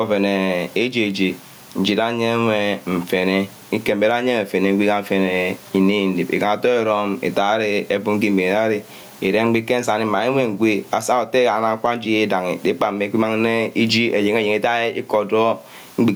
ouen eh eje-je, jiga ayeweh nfene, ikeng ayeah nfene, imigaha nfene inep-inep, arong idai ari ouen gee imeren ari, irem je ngegi ma enwe ngwe asa wor iteh je ke nje uwidagi ibanji mangmeh eje eyen- eyen ithai iku jor nnuck